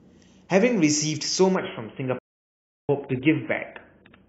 having received so much from Singapore hope to give back